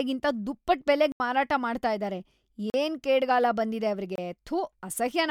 ಬೆಲೆಗಿಂತ ದುಪ್ಪಟ್ಟ್ ಬೆಲೆಗೆ ಮಾರಾಟ ಮಾಡ್ತಾ ಇದಾರೆ. ಏನ್‌ ಕೇಡ್ಗಾಲ ಬಂದಿದೆ ಅವ್ರಿಗೆ! ಥು, ಅಸಹ್ಯನಪ